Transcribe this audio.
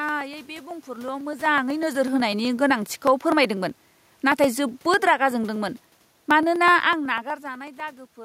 बे बुंफुरलुआव मोजाङै नोजोर होनायनि गोनांथिखौ फोरमायदोंमोन नाथाय जोबोद रागा जोंदोंमोन, मानोना आं नागारजानाय दागोफोर